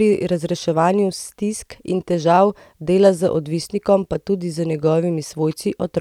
pri razreševanju stisk in težav dela z odvisnikom pa tudi z njegovimi svojci,